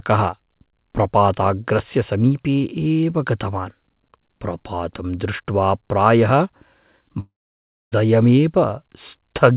प्रपाताग्रस्य समीपे एव गतवान्, प्रपातं दृष्ट्वा प्रायः हृदयमेव स्थगितम्।